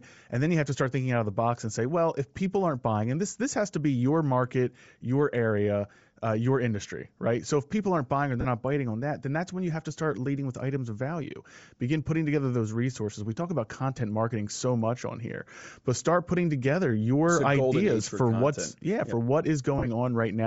And then you have to start thinking out of the box and say, well, if people aren't buying, and this this has to be your market, your area, uh, your industry, right? So if people aren't buying or they're not biting on that, then that's when you have to start leading with items of value. Begin putting together those resources. We talk about content marketing so much on here, but start putting together your ideas for, for what's yeah for what is going on right now,